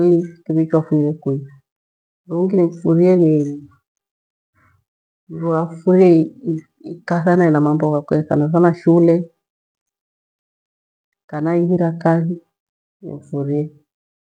ni kuvichwafuire kui ungirimfurie, ni mru afurie akathana. Hena mambo ghakwe thanathana shule kanaihiro kathi nimfurie.